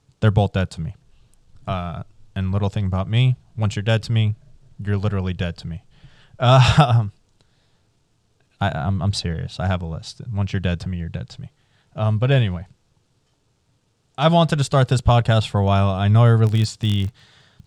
They're both dead to me. Uh, and Little Thing About Me. Once you're dead to me, you're literally dead to me. Uh, I, am I'm, I'm serious. I have a list. Once you're dead to me, you're dead to me. Um, but anyway, I've wanted to start this podcast for a while. I know I released the